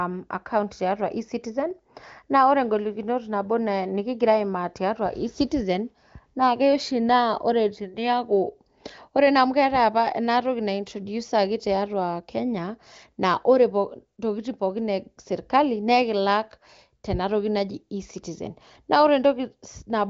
account tiatua ecitizen, naa ore ngolikinot nikingira aaimaa tiaatua ecitizen naa keya oshi naa ore teniyaku ore naa amuu keetae enatoki naintrodusaki tiatua Kenya naa ore ntokitin esirkali naa ekilak tena toki naji ecitizen. Naa ore